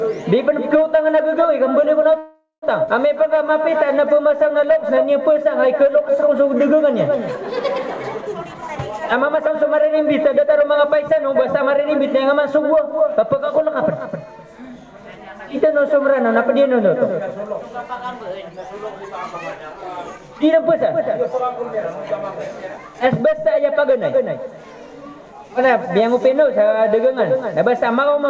Di pa nagkautang na nagagawi, kambali eh, ko na utang. Ame pagka mapitan na pumasang na loks, na niya pusang, ay kalok sa kong sugudugan niya ama masaon sa maririmbit na dataro mga paisano basta maririmbit na nga masugwa kapag ako nakapan kita no sumra no napadi no no di na pusa asbas ta aya paganay mana biang upino sa degengan na basta mau mau